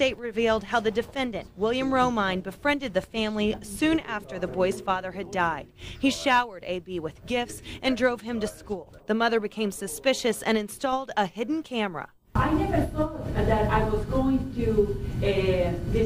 revealed how the defendant, William Romine, befriended the family soon after the boy's father had died. He showered AB with gifts and drove him to school. The mother became suspicious and installed a hidden camera. I never thought that I was going to uh, this